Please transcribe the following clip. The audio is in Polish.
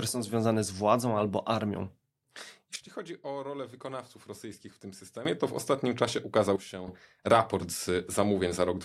są związane z władzą albo armią? Jeśli chodzi o rolę wykonawców rosyjskich w tym systemie, to w ostatnim czasie ukazał się raport z zamówień za rok